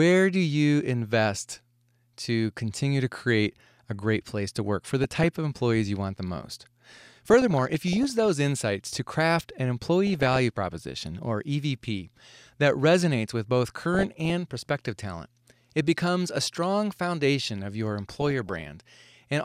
Where do you invest to continue to create a great place to work for the type of employees you want the most? Furthermore, if you use those insights to craft an employee value proposition, or EVP, that resonates with both current and prospective talent, it becomes a strong foundation of your employer brand and